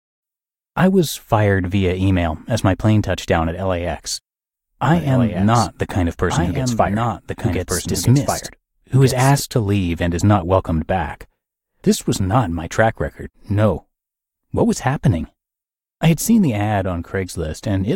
I was fired via email as my plane touched down at LAX I am not the kind of person who gets fired, who gets dismissed, who is asked to leave and is not welcomed back. This was not my track record, no. What was happening? I had seen the ad on Craigslist and it